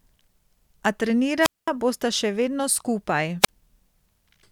A trenirala bosta še vedno skupaj.